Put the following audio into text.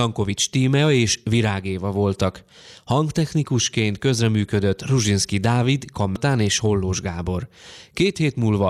Jankovics Tímea és Virág Éva voltak. Hangtechnikusként közreműködött Ruzsinski Dávid, Kammer Jonatán és Hollós Gábor. Két hét múlva